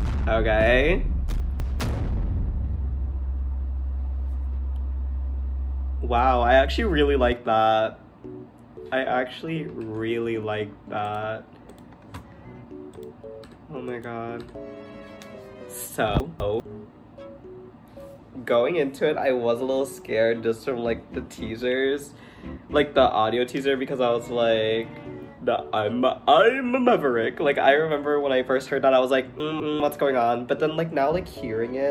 Okay? Wow, I actually really like that. I actually really like that. Oh my god. So, going into it, I was a little scared just from like the teasers, like the audio teaser, because I was like, the I'm I'm a Maverick. Like I remember when I first heard that, I was like, mm, what's going on? But then like now, like hearing it,